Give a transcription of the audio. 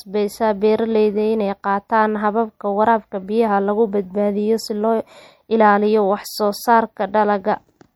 qasabtaa beeralayda inay qaataan hababka waraabka biyaha lagu badbaadinayo si loo ilaaliyo wax-soo-saarka dalagga.